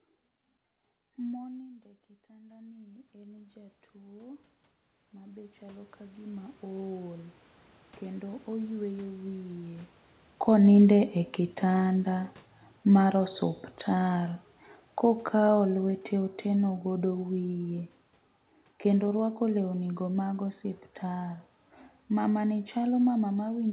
Monindo e kitandani en jatuwo ma be chalo ka gima ool, kendo oyweyo wiye konindo e kitanda mar osuptal kokawo lwete oteno godo wiye kendo orwako lewnigo mag osuptal. Mamani chalo mama mawinjo